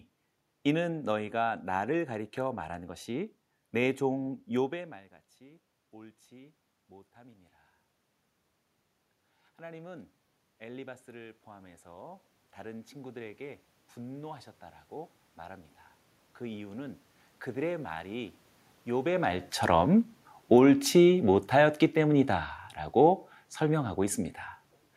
이는 너희가 나를 가리켜 말하는 것이 내 종 요배 말같이 옳지 못함이니라. 하나님은 엘리바스를 포함해서 다른 친구들에게 분노하셨다라고 말합니다. 그 이유는 그들의 말이 욥의 말처럼 옳지 못하였기 때문이다라고 설명하고 있습니다.